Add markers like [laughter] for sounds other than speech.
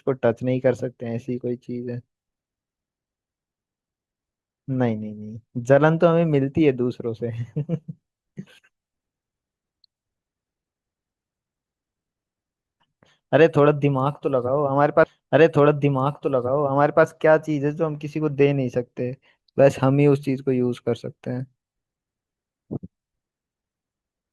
इसको टच नहीं कर सकते हैं, ऐसी कोई चीज है नहीं नहीं नहीं जलन तो हमें मिलती है दूसरों से [laughs] अरे थोड़ा दिमाग तो लगाओ हमारे पास क्या चीज है जो हम किसी को दे नहीं सकते बस हम ही उस चीज को यूज कर सकते हैं